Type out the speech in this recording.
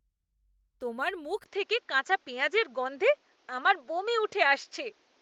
তোমার মুখ থেকে কাঁচা পেঁয়াজের গন্ধে আমার বমি উঠে আসছে।